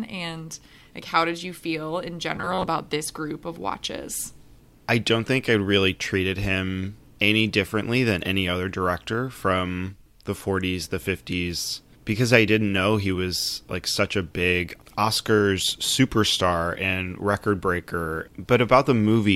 And like, how did you feel in general about this group of watches? I don't think I really treated him any differently than any other director from the 40s, the 50s, because I didn't know he was like such a big Oscars superstar and record breaker. But about the